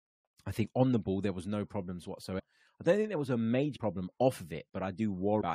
I think on the ball, there was no problems whatsoever. I don't think there was a major problem off of it, but I do worry about